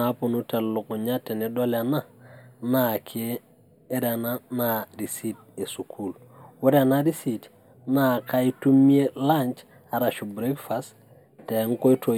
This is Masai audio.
naaponu telukunya tenadol ena, ore ena naa ke, ore ena naa receipt e sukuul, ore ena receipt naa kaitumie lunch arashu breakfast too nkoitoi